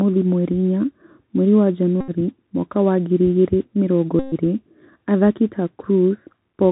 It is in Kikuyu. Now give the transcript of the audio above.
mothi mweri inya mweri wa Januarĩ mwaka wa ngiri igĩrĩ mĩrongo ĩrĩ, athaki ta Kroos,